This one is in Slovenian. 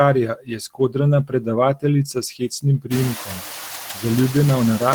Škarja je skodrana predavateljica s hecnim priimkom, zaljubljena v naravo